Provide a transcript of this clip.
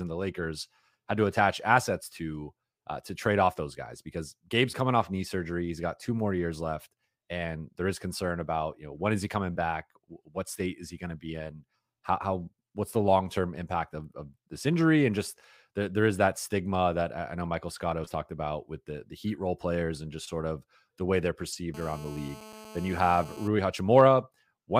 in the Lakers, had to attach assets to uh, to trade off those guys because Gabe's coming off knee surgery. He's got two more years left, and there is concern about you know when is he coming back? What state is he going to be in? How, how what's the long term impact of, of this injury and just there, there is that stigma that I know Michael has talked about with the the Heat role players and just sort of the way they're perceived around the league. Then you have Rui Hachimura. When